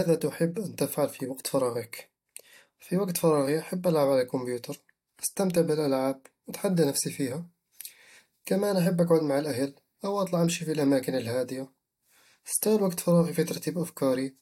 في وقت فراغي أحب ألعب على الكمبيوتر، أستمتع بالألعاب وأتحدى نفسي فيها. كمان أحب أقعد مع الأهل أو أطلع أمشي في الأماكن الهادية. أستغل وقت فراغي في ترتيب أفكاري